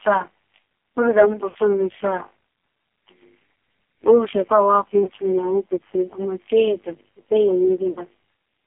dɛm obiradzi bosoom yi na wͻwoo hͻn.